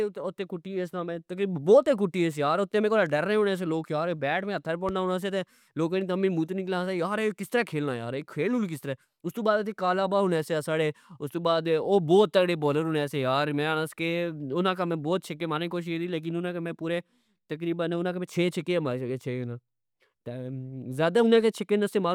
اتے کٹیا اسنا تقریبن میں بوت ای کٹیا یار اتھے. میرے کول ڈرنے ہونے سے لوک کہ یار بیٹ میں ہتھے پوڑنا سا تہ لوکا نی تمی موتر نکلنا سا .کہ اے کسترہ کھیلنا یار اے کھیلو کسترہ استو بعد کالا بؤ ہونے سے ساڑے استو بعد او بوت تغڑے بولر ہونے سے یار میں آکھناس کے انا اگہ بوت چھکے مارنے نی کوشش کیتی لیکن انا اگہ میں پورے چھ چھکے ماری سکے .تہ ذئدہ انا اگہ چھکے نے سا مارنا